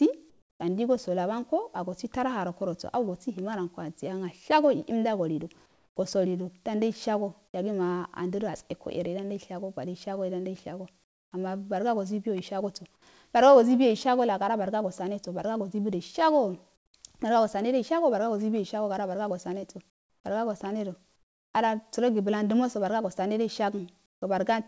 kandi go bo lanko aa gobi himarankoye yenashago e emda galiya he so salido damdaishago dabin amda du danda teko yohe adansa daushaso ama barago zibwyon shasobo bar ya zo zibuyoishago garalabarsa go sane baraga so zibuyoushago la baragu go saneso baraya so saneda gra blandunoso baraga go saneedushi agən baragaba e ani